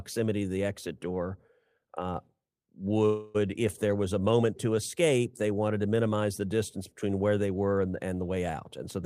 proximity to the exit door uh, would, if there was a moment to escape, they wanted to minimize the distance between where they were and, and the way out. And so they